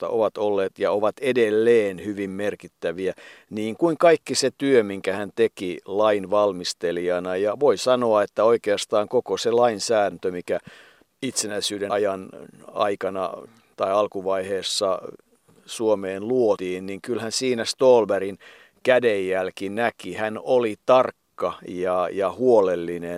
ovat olleet ja ovat edelleen hyvin merkittäviä, niin kuin kaikki se työ, minkä hän teki lain valmistelijana. Ja voi sanoa, että oikeastaan koko se lainsäädäntö, mikä itsenäisyyden ajan aikana tai alkuvaiheessa Suomeen luotiin, niin kyllähän siinä Stolberin kädenjälki näki. Hän oli tarkka tarkka ja, ja huolellinen